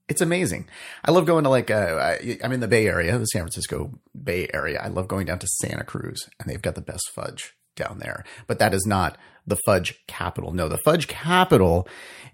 it's amazing i love going to like uh, I, i'm in the bay area the san francisco bay area i love going down to santa cruz and they've got the best fudge down there but that is not the fudge capital no the fudge capital